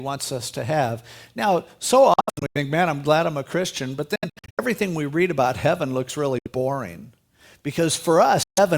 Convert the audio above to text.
wants us to have. Now, so often we think, man, I'm glad I'm a Christian, but then everything we read about heaven looks really boring. Because for us, heaven